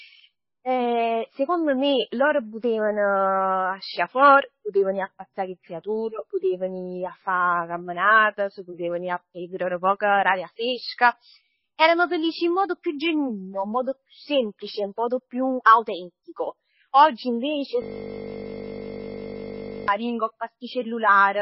Secondo me loro putevn ascì for, putevn ji a pazzià cu 'e creatur, putevn ji 'a fa 'na camminat, s' putevano ji a piglià nu poc 'e aria fresca. Erano felici in modo più genuino, in modo più semplice, un modo più autentico. Oggi invece scimarie ngopp a sti cellullar.